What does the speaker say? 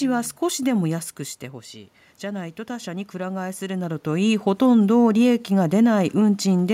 は少しでも安くしてほしい。じゃないと他社にくら替えするなどといい、ほとんど利益が出ない運賃で